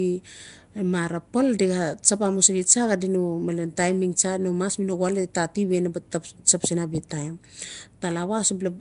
mara pal di xaa tsap amusili tsa xadi no taiming tsa no mas mi no wala di taa ati nave na ba tsap sin abia taim talawa